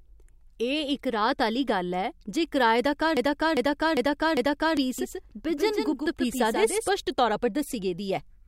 एह् इक राहत दी गल्ल ऐ जे कराए दा घर फीस बिजन गुप्त फीसा दे स्पश्ट तौरा पर दस्सी गेदी ऐ।